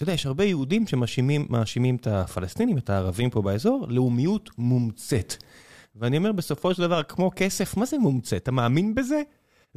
יודע, יש הרבה יהודים שמאשימים את הפלסטינים, את הערבים פה באזור, לאומיות מומצאת. ואני אומר, בסופו של דבר, כמו כסף, מה זה מומצא? אתה מאמין בזה?